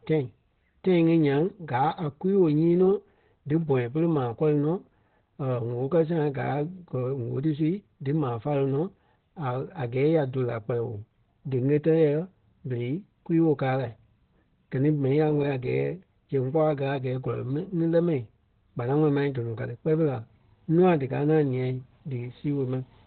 tãi. Tãi ŋí nyaŋ gaa a kwii-woo nyii nɔ dí bɔ̃yɛ pere maa kɔ́ri nɔ ŋ̀óo kɛ sãa gáa kɔlɔi ŋ̀óo ti sui dímaa fáleŋ nɔ a- a gɛɛ ya dóli la a kpɛlɛɛ woo diŋ e tɛ̀ yɛ̂ berei kwii-woo káa la. Gɛ ni mɛni ŋa kɛ́ wɛlii a gɛɛ zɛŋ kpɔ́ a gaa a gɛɛ kɔlɔi mɛni ŋí lɛ́ mɛni kpanaŋɔɔ mai dɔnɔ ka ti kpɛɛ fêi la nùa díkaa ŋaŋ nia dí sii woo ma.